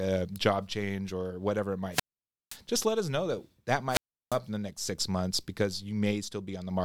a job change or whatever it might just let us know that that up in the next six months because you may still be on the